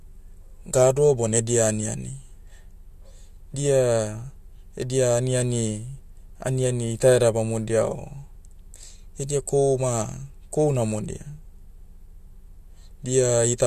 gado bona edia aniani. Dia, edia aniani- aniani ita eda bamodia o, edia kohu ma, kohu namodia. Dia ita